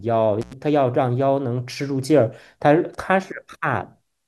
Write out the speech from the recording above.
腰，因它要让腰能吃住劲儿，它是它是怕，